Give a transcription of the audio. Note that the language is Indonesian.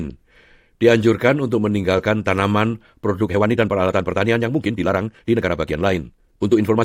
dianjurkan untuk meninggalkan tanaman, produk hewani, dan peralatan pertanian yang mungkin dilarang di negara bagian lain. Untuk informasi